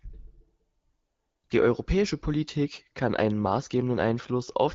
Die europäische Politik kann einen maßgebenden Einfluss auf